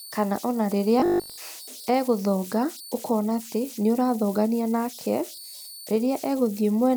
kana ona rĩrĩa egũthonga ũkona atĩ nĩ ũrathongania nake, rĩrĩa egũthiĩ mwena